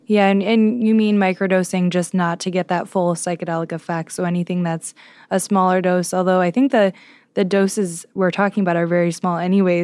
Yeah. And, and you mean microdosing just not to get that full psychedelic effect. So anything that's a smaller dose, although I think the the doses we're talking about are very small anyways